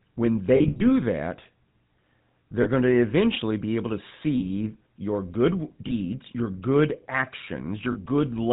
when they do that, they're going to eventually be able to see your good deeds, your good actions, your good